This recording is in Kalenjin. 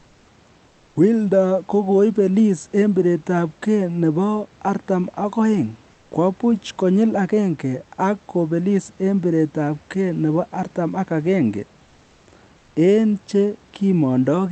Wilder kogoibelis en biretab kee 42, kwo buch konyil agenge ak kobelis en biretab kee 41 en che kimondogee.